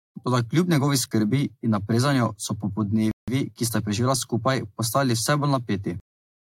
Toda kljub njegovi skrbi in naprezanju so popoldnevi, ki sta jih preživela skupaj, postajali vse bolj napeti.